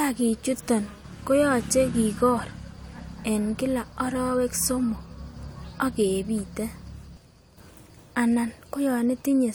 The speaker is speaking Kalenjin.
Kiyagik chuton koyoche kigor en kila orowek somok ak kepite anan ko yon itinye